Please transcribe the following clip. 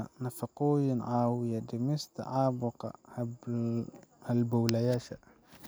nafaqooyin caawiya dhimista caabuqa halbowlayaasha.